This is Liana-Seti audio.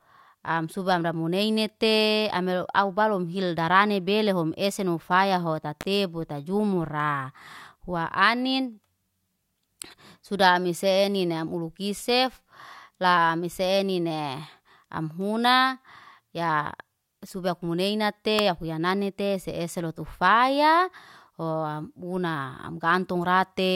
amsubam ramuneinete amelo au balon hil darani belehom eseno faya ho tatebo tajumura. Hua anin suda ami senine am ulukisef lam isenine. Am huna ya subyakmuneina te afwananite se esoloto ufaya. Ho am muna, am gantongrate